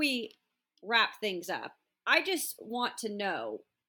we wrap things up, I just want to know